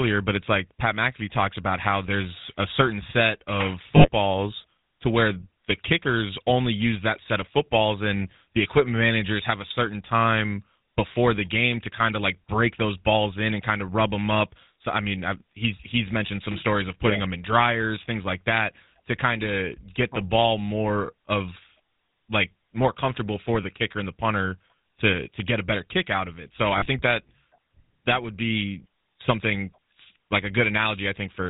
earlier, but it's like Pat McAfee talks about how there's a certain set of footballs to where the kickers only use that set of footballs, and the equipment managers have a certain time before the game to kind of like break those balls in and kind of rub them up. So I mean, I, he's he's mentioned some stories of putting yeah. them in dryers, things like that, to kind of get the ball more of like more comfortable for the kicker and the punter to to get a better kick out of it. So I think that that would be something like a good analogy I think for